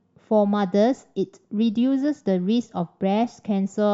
for mothers it reduces the risk of breast cancer